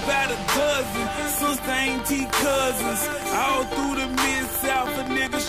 Sister ain't T cousins. All through the mid south, a nigga